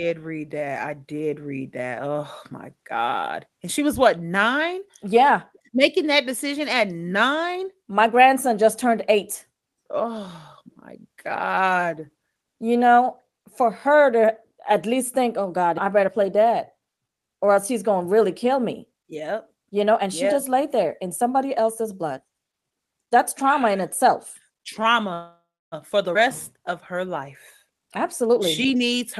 did read that. I did read that. Oh my God. And she was what, nine? Yeah. Making that decision at nine? My grandson just turned eight. Oh. God. You know, for her to at least think, oh God, I better play dead or else he's going to really kill me. Yep. You know, and she yep. just laid there in somebody else's blood. That's trauma in itself. Trauma for the rest of her life. Absolutely. She needs